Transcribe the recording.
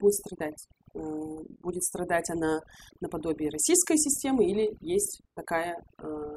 будет страдать. Э, будет страдать она наподобие российской системы или есть такая э,